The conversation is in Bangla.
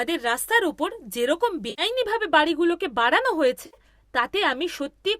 আমাদের রাস্তার ওপর যেরকম বেআইনিভাবে বাড়িগুলোকে বাড়ানো হয়েছে তাতে আমি সত্যিই